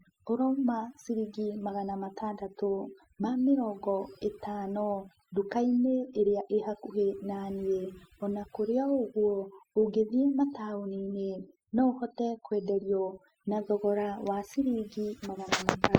ũrauma ciringi magana matandatũ ma mĩrongo ĩtano ndũka-inĩ ĩrĩa ĩ hakũhĩ na niĩ. Ona kurĩ o ũguo, ũngĩthiĩ mataũni-inĩ no ũhote kwenderio na thogora wa ciringi magana